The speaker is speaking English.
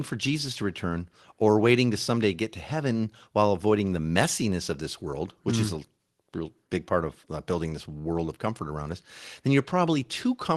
for Jesus to return or waiting to someday get to heaven while avoiding the messiness of this world, which mm. is a real big part of uh, building this world of comfort around us, then you're probably too